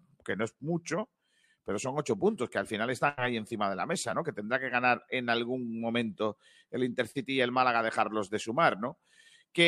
que no es mucho, pero son ocho puntos que al final están ahí encima de la mesa, ¿no? Que tendrá que ganar en algún momento el Intercity y el Málaga dejarlos de sumar, ¿no? Que